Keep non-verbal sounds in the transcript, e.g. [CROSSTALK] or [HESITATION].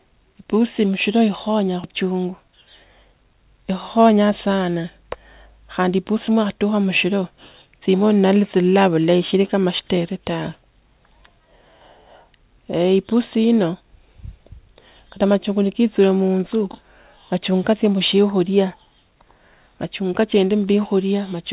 ipusi mishoro ikhonya machungu. ikhonya sana, khandi ipusi mwatukha msholo, tsipo nalisilapholeshirika mashtere tawe, [HESITATION] eeh ipusi ino, kata machungu na kaechule munju, kachunga si msiokhulia, kachunga chende mbikhulia, machungu